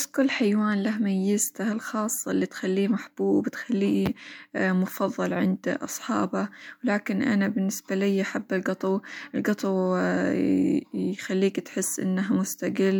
كل حيوان له ميزته الخاصة اللي تخليه محبوب، تخليه مفظل عند أصحابه ، ولكن أنا بالنسبة لي حب القطو، القطو يخليك تحس إنه مستقل،